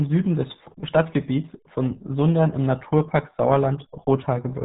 Süden des Stadtgebiets von Sundern im Naturpark Sauerland-Rothaargebirge.